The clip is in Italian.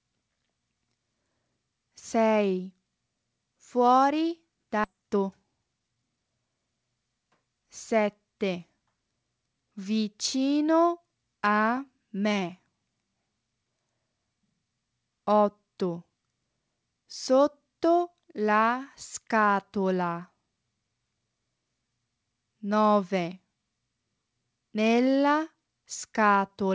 Sei fuori dal letto. Sette vicino a me. Otto sotto la scatola. Nove Nella scatola.